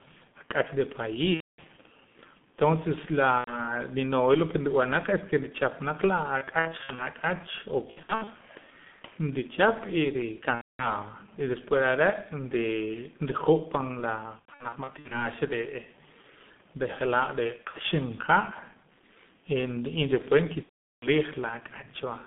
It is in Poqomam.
ak'ach del pais tonces laa ninooya lo ke nrub'an naq es ke richap naq la akach janaj ak'ach o ka'ab' nrichap y nriikansaa va y después reh are' nrii nriju' pan la janaj ma' tinaaxa re'ee reh je'laa reh q'axin ha' y después nkich'al riij la ak'ach va